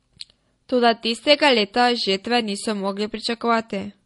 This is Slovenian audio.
Toda tistega leta žetve niso mogli pričakovati.